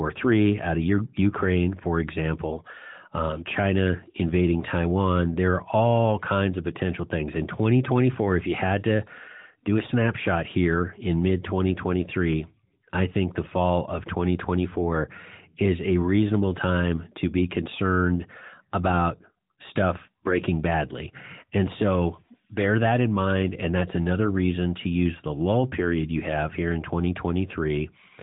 War III out of U- Ukraine, for example um, China invading Taiwan. There are all kinds of potential things. In 2024, if you had to do a snapshot here in mid 2023, I think the fall of 2024 is a reasonable time to be concerned about stuff breaking badly. And so bear that in mind. And that's another reason to use the lull period you have here in 2023